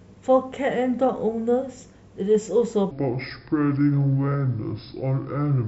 for cat and dog owners it is also about spreading awareness on animal